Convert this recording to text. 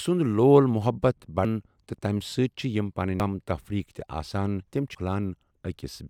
سُںٛد لول محبت بَڑان تہٕ تَمہِ سۭتۍ چھِ یِم پَنٕنۍ غم تَفریٖک تہِ آسَان تِم چھِ مۄکلان أکِس